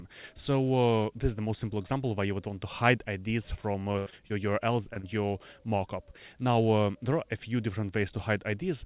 So uh, this is the most simple example why you would want to hide IDs from uh, your URLs and your markup. Now uh, there are a few different ways to hide IDs.